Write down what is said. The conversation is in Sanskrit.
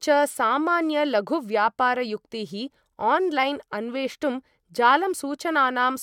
च, सामान्यलघुव्यापारयुक्तीः ऑनलाइन अन्वेष्टुम्, जालम् सूचनानां